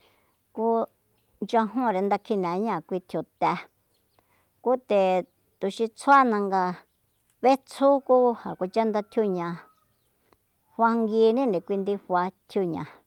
ku nchyajun nda kjineña kui tjio té ku nde tuxi tjuana nga b'etjú ku ja kuacha nda tjiuña fanguini kui ndifa tjiuña